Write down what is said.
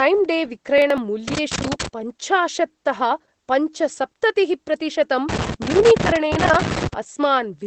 विक्रयणं मूल्येषु पञ्चाशत्तः पञ्चसप्ततिः प्रतिशतं न्यूनीकरणेन अस्मान्